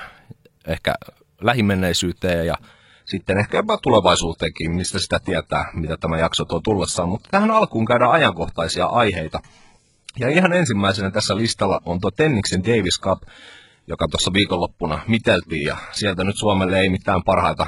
ehkä lähimenneisyyteen ja sitten ehkä jopa tulevaisuuteenkin, mistä sitä tietää, mitä tämä jakso tuo tullessaan. Mutta tähän alkuun käydään ajankohtaisia aiheita. Ja ihan ensimmäisenä tässä listalla on tuo Tenniksen Davis Cup, joka tuossa viikonloppuna miteltiin ja sieltä nyt Suomelle ei mitään parhaita,